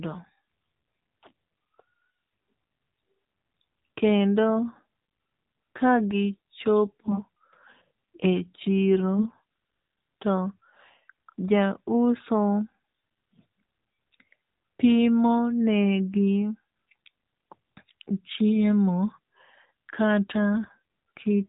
Kendo kagichopo e chiro to ja uso pimo negi chiemo kata